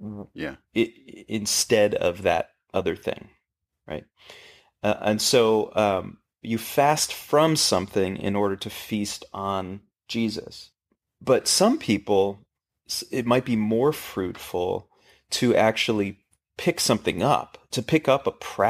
yeah it, instead of that other thing right uh, and so um, you fast from something in order to feast on jesus but some people it might be more fruitful to actually pick something up to pick up a